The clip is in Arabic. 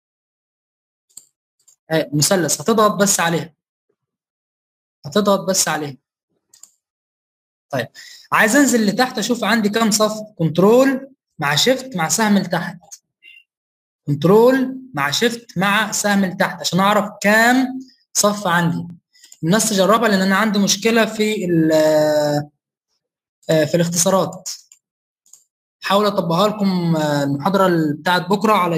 آه، مثلث هتضغط بس عليها هتضغط بس عليها طيب عايز انزل لتحت اشوف عندي كام صف كنترول مع شيفت مع سهم لتحت كنترول مع شيفت مع سهم لتحت عشان اعرف كام صف عندي الناس تجربها لان انا عندي مشكله في آه، في الاختصارات حاول اطبقها لكم آه، المحاضره بتاعت بكره على